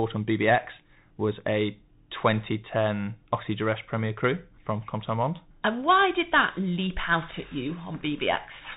bought on BBX was a 2010 Auxey-Duresses Premier Cru from Comte Armand. And why did that leap out at you on BBX?